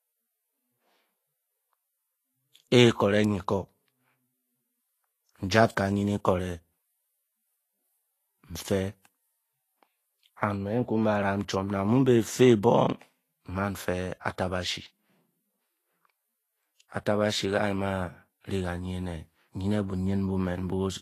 èkware nyi-kóó njat kangh èkware nfe and me ku' ba' van n'nan Fe átábáshi. atábashi ke' a'mu'aring kanyi ere unyi ne bungu nbu' mén